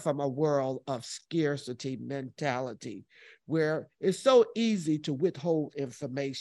from a world of scarcity mentality where it's so easy to withhold information